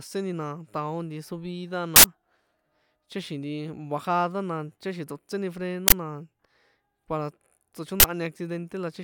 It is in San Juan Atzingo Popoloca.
chjaseni na tao nti subida, na ticháxi̱n nti bajada na ticháxi̱n tsotseni freno, na para tsochondahani accidente la